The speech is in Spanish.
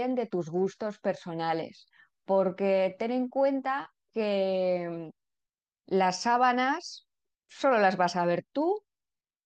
de tus gustos personales, porque ten en cuenta Las sábanas solo las vas a ver tú